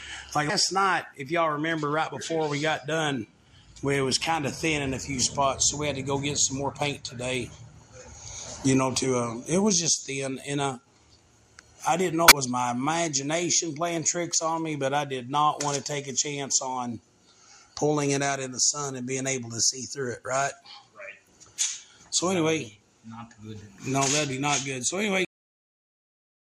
like last night, if y'all remember, right before we got done where it was kind of thin in a few spots. So we had to go get some more paint today, you know, to, um, it was just thin. Uh, in a. didn't know was my imagination playing tricks on me, but I did not want to take a chance on pulling it out in the sun and being able to see through it, right? Right. So anyway. Not good. No, that'd be not good. So anyway,